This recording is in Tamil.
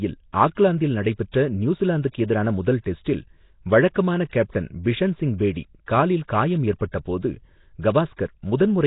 ஆக்லாந்தில் நடைபெற்ற நியூசிலாந்துக்கு எதிரான முதல் டெஸ்டில், வழக்கமான கேப்டன் பிஷன் சிங் பேடி, காலில் காயம் ஏற்பட்டபோது கவாஸ்கர்